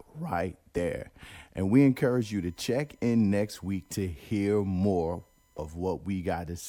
right there. And we encourage you to check in next week to hear more of what we got to